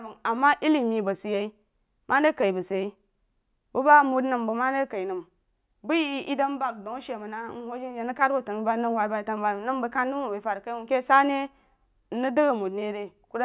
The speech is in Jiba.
mzəg ama elimi bəg sid ye ma de kai bəg sid ye bu ba abud nəm nbəg ma de kai məg bai ye, ye darí bəg nau ashe məng na nhuh janajana ríg abu tawbub ari ri’g wud bai tawbubar məng nəm bəg kan zəg wuu beí fad rig kai wuu ke sa ní rig dəg re rí ku